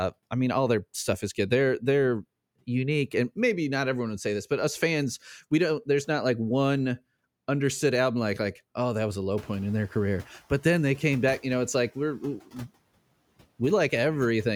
I mean, all their stuff is good. They're they're unique, and maybe not everyone would say this, but us fans, we don't. There's not like one understood album like like oh that was a low point in their career but then they came back you know it's like we're we like everything.